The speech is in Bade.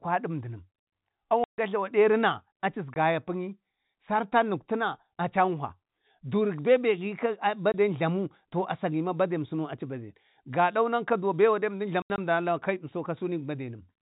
kwada əmda nəm, awun gajlawa deri na, achi is ga ayapani, sartan uktuna achi auhwa, durək benbe gika achi bade jlamu to a sagi ma badem suno achi bade nem, gadau nanka duwo be wade nən jlamu nankai əmso kasunək badenəm,